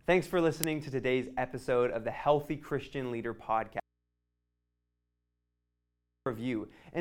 Thanks for listening to today's episode of the Healthy Christian Leader Podcast. review. And